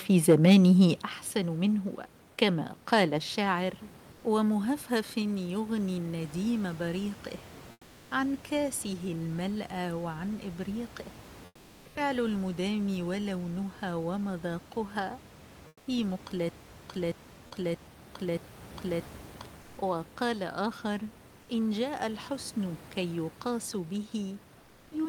في زمانه أحسن منه كما قال الشاعر ومهفهف يغني النديم بريقه عن كاسه الملأ وعن إبريقه فعل المدام ولونها ومذاقها في مقلتيه وقال آخر إن جاء الحسن كي يقاس به